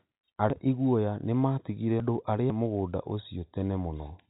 Andũ arĩa iguoya nĩmatigire mũgũnda ũcio tene mũno